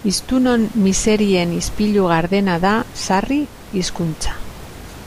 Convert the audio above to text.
Hiztunon miserien ispilu gardena da sarri hizkuntza.